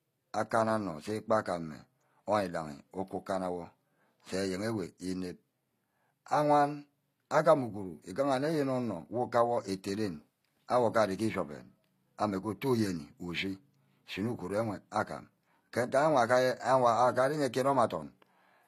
akana onor zee kpark ke ameh onor ideghe uku kana wor, sei eyen eweh inep, awan, agam uguru igaha-nne yene onor wu kawor ke ette ren awor agare ke ishi-oven ama ke ohiyeni ushi, shine uguru ewe agam ke-ntack ke imme adorn